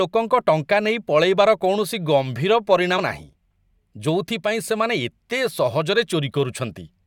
ଲୋକଙ୍କ ଟଙ୍କା ନେଇ ପଳେଇବାର କୌଣସି ଗମ୍ଭୀର ପରିଣାମ ନାହିଁ, ଯୋଉଥିପାଇଁ ସେମାନେ ଏତେ ସହଜରେ ଚୋରି କରୁଛନ୍ତି।